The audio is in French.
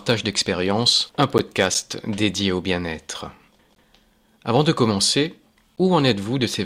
Partage d'expérience, un podcast dédié au bien-être. Avant de commencer, où en êtes-vous de ces